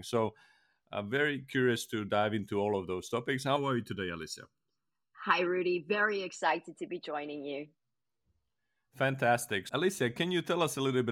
So I'm very curious to dive into all of those topics. How are you today, Alysia? Hi, Rudy. Very excited to be joining you. Fantastic. Alysia, can you tell us a little bit